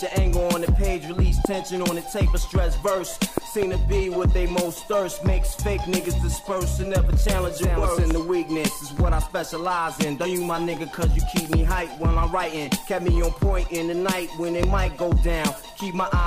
your anger on the page, release tension on the tape, a stress verse. Seem to be what they most thirst. Makes fake niggas disperse and never challenge your words. in the weakness is what I specialize in. Don't you my nigga, cause you keep me hype when I'm writing me on point in the night when it might go down. Keep my